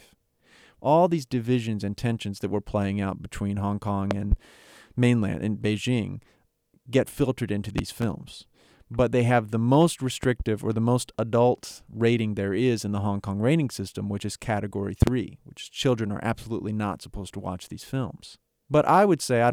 All these divisions and tensions that were playing out between Hong Kong and mainland and Beijing get filtered into these films. But they have the most restrictive or the most adult rating there is in the Hong Kong rating system, which is category three, which children are absolutely not supposed to watch these films. But I would say I